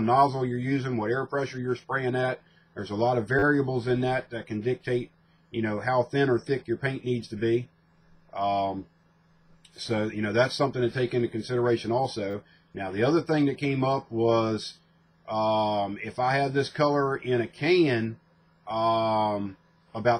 and nozzle you're using, what air pressure you're spraying at. There's a lot of variables in that that can dictate you know how thin or thick your paint needs to be. Um, so, you know, that's something to take into consideration also. Now, the other thing that came up was um, if I had this color in a can, um, about